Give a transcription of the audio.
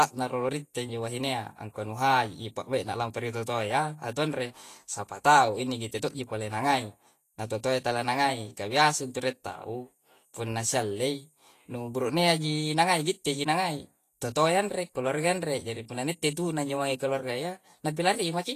rororite injo wahinea, angko nu hayi yippawena' la totoeya atondre. Sapa tau inni ji totoje palen'na ngayi. Atotoe talanganayi, ka bisa intu retta, ou punna syalei nu buru'nea ji nangai gitti ji nangai totoe yandre. Koroeyandre jadi punanette injo mae keluargaya, na pelarri maki.